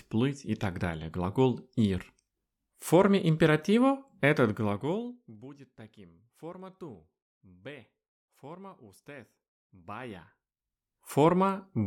плыть и так далее. Глагол ir. В форме императива этот глагол будет таким. Форма ту – «б», форма usted – «бая», форма